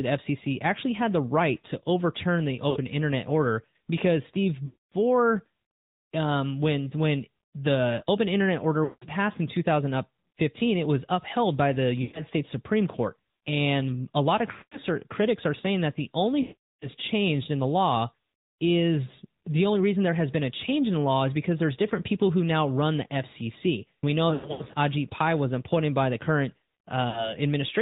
the FCC actually had the right to overturn the open internet order. Because, Steve, before um, when, when the open internet order passed in 2015, it was upheld by the United States Supreme Court. And a lot of critics are, critics are saying that the only has changed in the law is the only reason there has been a change in the law is because there's different people who now run the FCC. We know that once Ajit Pai was appointed by the current uh, administration